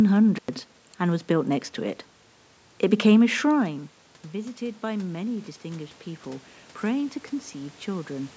1100 and was built next to it. It became a shrine, visited by many distinguished people praying to conceive children.